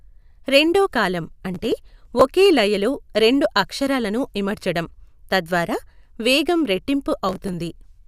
రెండో కాలం అంటే ఒకే లయలో రెండు అక్షరాలను ఇమడ్చడం, తద్వారా వేగం రెట్టింపు అవుతుంది.